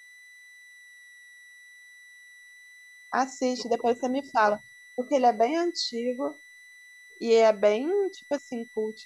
Assiste, depois você me fala, porque ele é bem antigo e é bem, tipo assim, cult